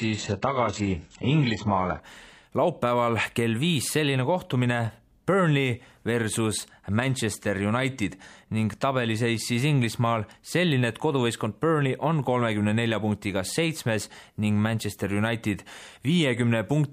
siis tagasi Inglismaale laupäeval kell viis selline kohtumine Burnley versus Manchester United ning tabeliseis siis Inglismaal selline, et koduvõistkond Burnley on kolmekümne nelja punktiga seitsmes ning Manchester United viiekümne